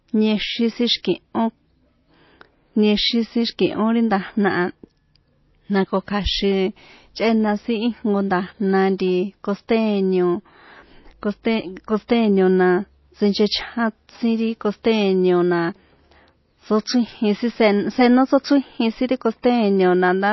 niexin sin xi̱kihón niexin sin xi̱ki̱hón ri nda̱jna a na ko kja̱xin chꞌéna sin íjnko nda̱jna nti costeño costeño na sinchechján sin ri costeño na tsochríjin sen senó tsóchríjin sin ri costeño na ndá